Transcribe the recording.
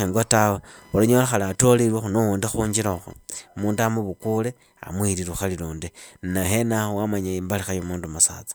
ingo tawe, ulanyola khali atolelwekhu na wundi khunjirokho, mundu amuvukule amuhiri lukhali lundi. Na henaho wamanya imbalikha ya mundu musatsa,